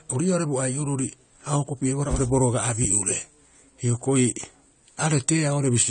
ori ii'aa oo're bo ai'orori a ohokopi'ebohara oo'ore bo roga abi'ure. Hioko'i areteea oo'ore bisio,